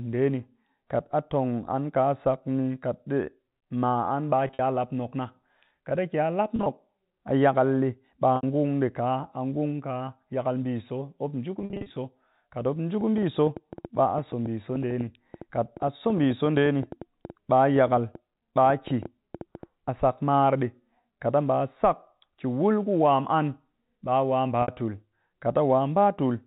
ndee ni, kat a tong an ka sak ni kat ɗi ma an ɓa ki a lap nok na, kat a ki a lap nok ɓe a yakal ɗii, ɓa ngung ɗii kaa, a ngung ɗii kaa yakal mbii so mop nji ku mbii so, kat mop ni nji ku mbii so ɓe a so mbii soo ndee ni, kat a so mbii so ndee ni ɓa yakal ɓa ki a sak mar ɗii, kat a mba a sak ki wul ku wam an, ɓe a wa a mba tul, kat a wa a mba tul.